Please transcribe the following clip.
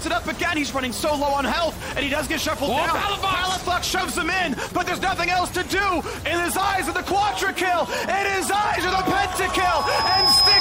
it up again. He's running so low on health, and he does get shuffled oh, down. Palafox shoves him in, but there's nothing else to do. In his eyes are the quadra kill. In his eyes are the pentakill. And